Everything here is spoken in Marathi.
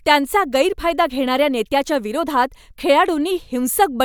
त्यांचा गैरफायदा घेणाऱ्या नेत्याच्या विरोधात खेळाडूंनी हिंसक